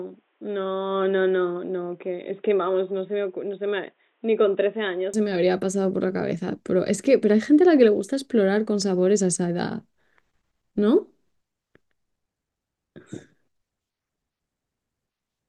No, no, no, no, que es que vamos, no se me ocu- no se me ni con 13 años se me habría pasado por la cabeza, pero es que pero hay gente a la que le gusta explorar con sabores a esa edad, ¿no?